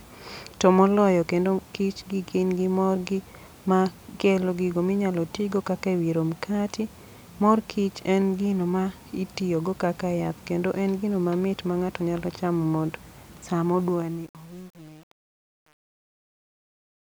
To moloyo kendo kich gi gin gi mogi ma kelo gigo minyalo tigo kaka e wiro mkati. Mor kich en gino ma itiyogo kaka yath, kendo en gino mamit ma ng'ato nyalo chamo mond sa modwani owinj mit moro.